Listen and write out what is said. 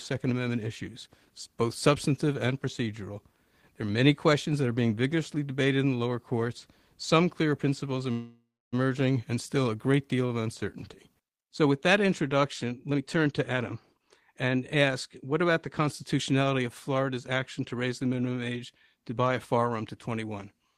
Second Amendment issues, both substantive and procedural. There are many questions that are being vigorously debated in the lower courts, some clear principles emerging, and still a great deal of uncertainty. So, with that introduction, let me turn to Adam and ask what about the constitutionality of Florida's action to raise the minimum age to buy a firearm to 21?